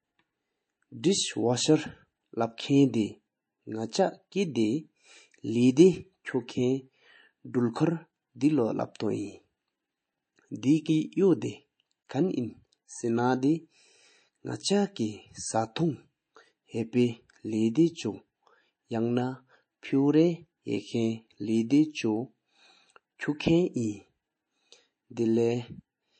དིཤི ཝེ་ཤར ལབ ཁན དེ ནག ཆ ཀེད དེ ལེ་དེ ཆུད ཁན དུལ ཁོར དེ ལོ ལབ ཏོ ཨིན། དེ་སྐེ ཡོ་དེ ཁན ཨིན སེ ན དེ ནག ཆ ཀེཤ ཐུང ཧ་པེ ལེ་དེ ཆུད ཡང ན པུ རེ ཧེ ཁན ལེ་དེ ཆུད ཆུད ཁན ཨིན། དི་ལེ་ཡེ